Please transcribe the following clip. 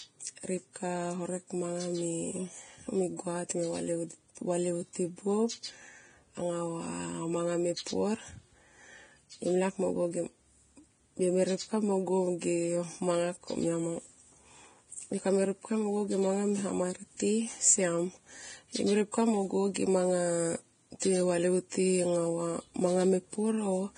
ripka horek manga me gua time valivu ti buop anga o manga me pur. Yo ripka mo go ge manga konuia ma. Yo kameripka mo go ge mang me hamar ti siam. Yome ripka mo ge manga time valivuti angava manga me pur.